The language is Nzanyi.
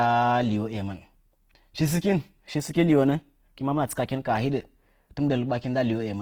liwo enən. Sɨsɨkin, sɨsɨkin liwonə tɨmɨn lɨɓakin nda liwo